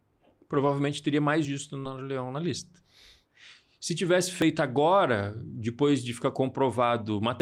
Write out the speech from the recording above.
provavelmente teria mais disso do Nara Leão na lista. Se tivesse feito agora, depois de ficar comprovado